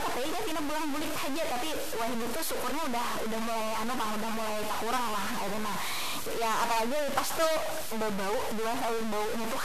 tetap ai inya pina pulang bulik haja. Tapi wahini tu sukurnya tu udah- udah mulai anu pang udah mulai takurang lah kaytu nah. Yang, apa lagi lipas tu bebau jua asa ulun baunya tu